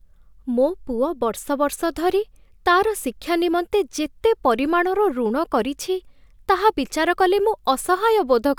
ମୋ ପୁଅ ବର୍ଷ ବର୍ଷ ଧରି ତା'ର ଶିକ୍ଷା ନିମନ୍ତେ ଯେତେ ପରିମାଣର ଋଣ କରିଛି, ତାହା ବିଚାର କଲେ ମୁଁ ଅସହାୟ ବୋଧ